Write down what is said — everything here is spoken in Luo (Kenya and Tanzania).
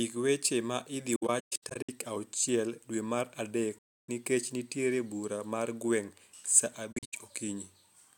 Ik weche ma idhi wach tarik auchiel dwe mar adek nikech nitiere bura margweng' saa abich okinyi.